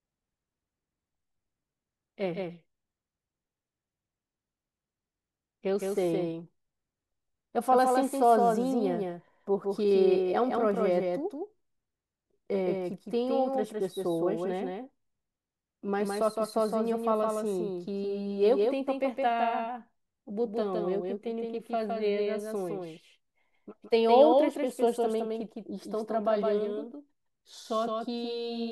É, eu sei. Eu falo assim sozinha porque é um projeto é, que tem outras pessoas, né? Mas só que sozinha eu falo assim que eu que tenho que apertar o botão, eu que tenho que fazer as ações. Tem outras pessoas também que estão trabalhando, só que